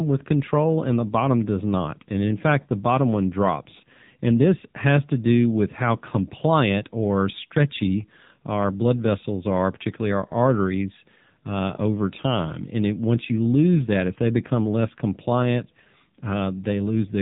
with control, and the bottom does not. And in fact, the bottom one drops. And this has to do with how compliant or stretchy our blood vessels are, particularly our arteries, uh, over time. And it, once you lose that, if they become less compliant, uh, they lose